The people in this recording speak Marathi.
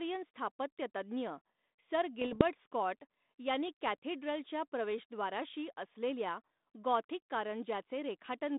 स्थापत्यतज्ञ सर गिल्बर्ट स्कॉट यांनी कॅथीड्रलच्या प्रवेशद्वाराशी असलेल्या गॉथिक कारंज्याचे रेखाटन